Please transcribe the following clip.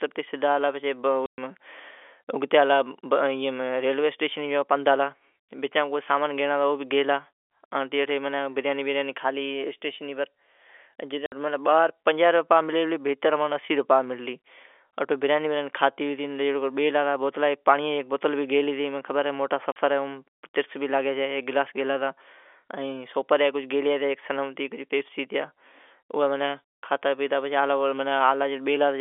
ائین ریلوی اسٹیشنی تائین یکا پند آلا ائین بچما سامان گیلا ،آڑتی اٹھی بریانی کھالی ٹیشنی بر، باھر پنجاھ رپیا پاء ھتی بھیتر اسی رپیا ملیلی پلی۔ پاڑیان جی بوتل گیلی منین خبر ھتی تہ موٹا ہے ھیک صنم ائین کجھ پیپسی گیلیا ائین کھتا پیتا آلا بولا۔